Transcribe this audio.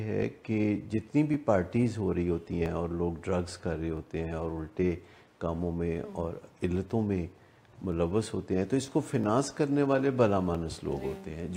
है कि जितनी भी पार्टीज़ हो रही होती हैं और लोग ड्रग्स कर रहे होते हैं और उल्टे कामों में और इल्लतों में मुलवस होते हैं तो इसको फिनास करने वाले भला मानस लोग होते हैं